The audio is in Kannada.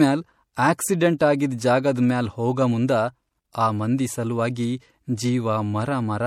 ಮ್ಯಾಲ್ ಆಕ್ಸಿಡೆಂಟ್ ಆಗಿದ್ ಜಾಗದ್ ಮ್ಯಾಲ್ ಹೋಗಮುಂದ ಆ ಮಂದಿ ಸಲ್ವಾಗಿ ಜೀವ ಮರಮರ